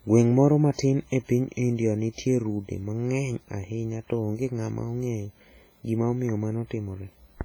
Gweng` moro matin e piny India nitie rude mang`eny ahinya to onge ng`ama ong`eyo gima omiyo mano timore.